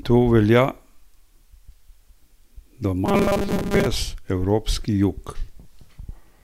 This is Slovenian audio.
to velja domala za ves evropski jug!